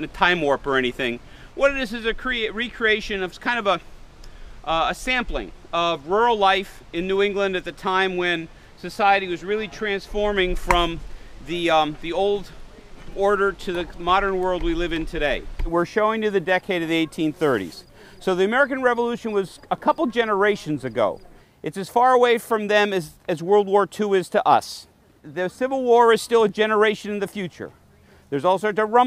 in a time warp or anything. What it is is a recreation of kind of a, uh, a sampling of rural life in New England at the time when society was really transforming from the, um, the old order to the modern world we live in today. We're showing you the decade of the 1830s. So the American Revolution was a couple generations ago. It's as far away from them as, as World War II is to us. The Civil War is still a generation in the future. There's all sorts of